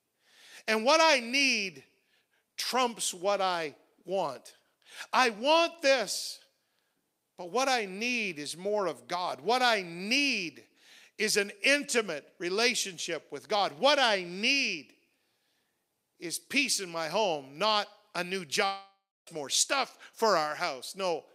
And what I need trumps what I want. I want this, but what I need is more of God. What I need is an intimate relationship with God. What I need is peace in my home, not a new job more stuff for our house. No,